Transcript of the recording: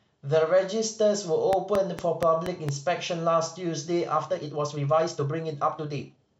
the registers were opened for public inspection last Tuesday after it was revised to bring it up to date